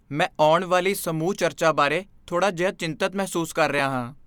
ਮੈਂ ਆਉਣ ਵਾਲੀ ਸਮੂਹ ਚਰਚਾ ਬਾਰੇ ਥੋੜਾ ਜਿਹਾ ਚਿੰਤਿਤ ਮਹਿਸੂਸ ਕਰ ਰਿਹਾ ਹਾਂ।